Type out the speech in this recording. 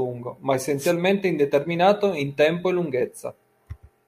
lungo, ma essenzialmente indeterminato in tempo e lunghezza.